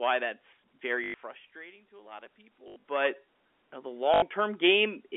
why that's very frustrating to a lot of people, but you know, the long term game,